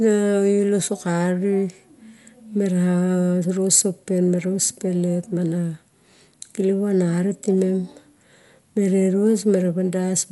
rai lo so xari, me ra ros sospen ma ros pelep ma na kilivo anari timem, mere ros mera van das